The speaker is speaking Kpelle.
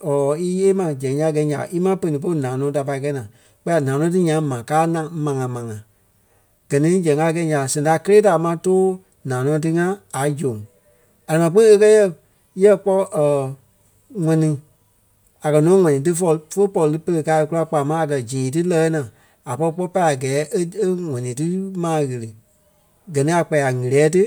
or íyee ma zɛŋ ya gɛi nya í maŋ pene polu nanɔ̂ɔ tí a pai kɛi naa. Kpɛɛ la nanɔ̂ɔ tí nyaŋ ma kàa ŋaŋ maŋa-maŋa. Gɛ ni zɛŋ a kɛi nya ɓa sɛŋ ta kélee ta í máŋ tóo naŋɔ̂ɔ ti ŋa a zoŋ. A ni ma kpìŋ e kɛ yɛ, yɛ kpɔ́ ŋɔni a kɛ̀ nɔ tí for- fe pɔri ti pere kaa kula kpaa máŋ a kɛ̀ zîi ti lɛɣɛ naa a pɔri kpɔ́ pai a gɛɛ e- e- ŋ̀ɔni tí maa ɣiri. Gɛ ni a kpɛɛ a ɣiriɛ́ɛ tí